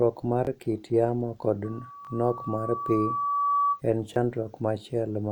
mar kit yamo kod nok mar pi en chandruok machielo ma